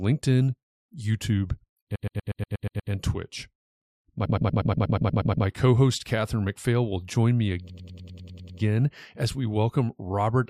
LinkedIn, YouTube, and Twitch. My co host Catherine McPhail will join me again as we welcome Robert